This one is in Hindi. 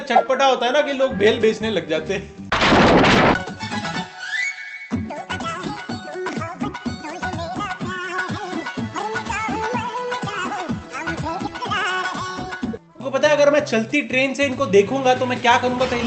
चटपटा होता है ना कि लोग भेल बेचने लग जाते हैं मैं चलती ट्रेन से इनको देखूंगा तो मैं क्या करूंगा पहली